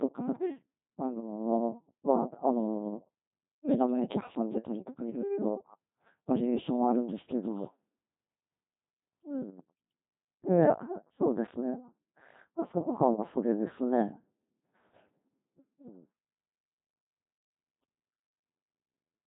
とか、あのーまあ、あのー目玉焼き挟んでたりとか、いろいろバリエーションあるんですけど、うん。で、あそうですね。朝ごはんはそれですね。うん。